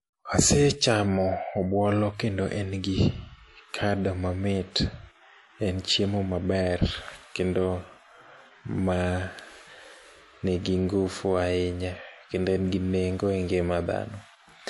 Asechamo obuolo kendo en gi kado mamit . En chiemo maber kendo ma nigi ngufu ahinya kendo en gi nengo e ngima dhano.